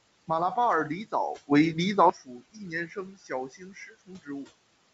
马拉巴尔狸藻为狸藻属一年生小型食虫植物。